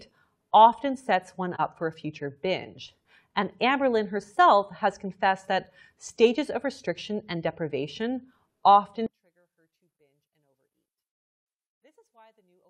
often sets one up for a future binge. And Amberlynn herself has confessed that stages of restriction and deprivation often trigger her to binge and overeat. This is why the new